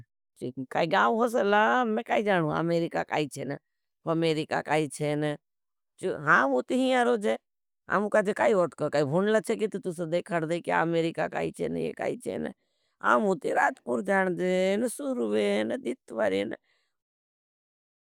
कहते हैं। काई गाव हो सकते हैं, मैं काई जाना हूँ, अमेरिका काई चहना है, फमेरिका काई चहना है। हाँ उति ही आरोजे। आमु कहते हैं, काई वोटकल, काई भुणला चे कीती, आमेरिका काई चहना है, ये काई चहना है। आमु ती राजपूर जान जेन, सुर्वेन, दित्वरेन। ये